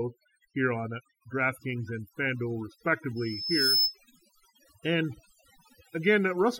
here on DraftKings and FanDuel, respectively, here. And again, Russell